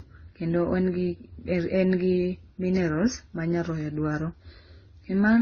kendo engi engi minerals ma nyaroya dwaro. Kendo